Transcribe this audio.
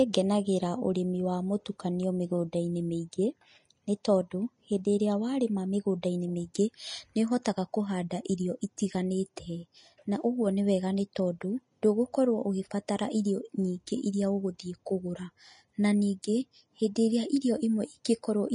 ngenagĩra ũrĩmi wa mũtukanio mĩgũnda-inĩ mĩingĩ, nĩ tondũ, hĩndĩ ĩrĩa warĩma mĩgũndainĩ mĩingĩ, nĩũhotaga kũhanda irio itiganĩte na ũguo nĩ wega nĩ tondũ ndũgũkorwo ũgĩbatara irio nyingĩ iria ũgũthiĩ kũgũra. Na ningĩ, hĩndĩ ĩrĩa irio imwe ingĩkorwo